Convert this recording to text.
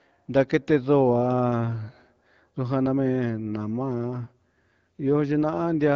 ndakete ndo'a jannama'men ndangua iho ndina'a